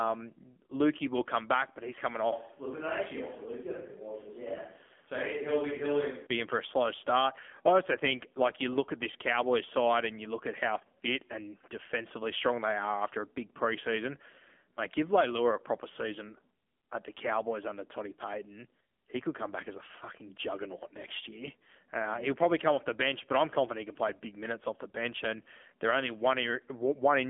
Lukey will come back, but he's coming off. Was it an ACL for Lukey? I think it was, wasn't yeah. it? So he'll be he'll be in for a slow start. I also think like you look at this Cowboys side and you look at how fit and defensively strong they are after a big preseason. Mate, give Lealua a proper season at the Cowboys under Toddy Payten he could come back as a fucking juggernaut next year. Uh, he'll probably come off the bench, but I'm confident he can play big minutes off the bench, and they're only one ir- one